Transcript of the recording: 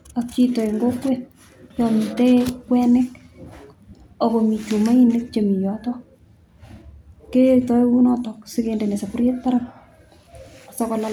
ak chito en kokwet yomiten kweni ako mii chumoinik chemiyotok keyoito kounotok sikindenee soburiet parak sikolal